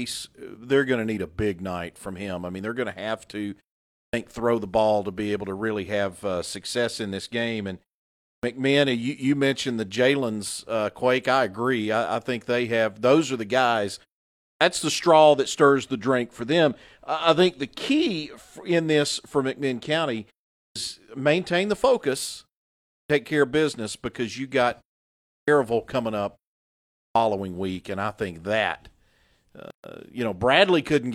they're going to need a big night from him. I mean, they're going to have to, think, throw the ball to be able to really have uh, success in this game. And McMahon, you, you mentioned the Jalen's uh, quake. I agree. I, I, think they have those are the guys. that's the straw that stirs the drink for them. I, I think the key in this for McMinn County is maintain the focus take care of business because you got Maryville coming up following week, and I think that, uh, you know, Bradley couldn't